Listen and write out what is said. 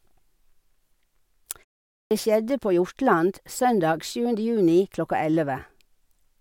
Det skjedde på Hjortland, søndag 7. juni kl. 11.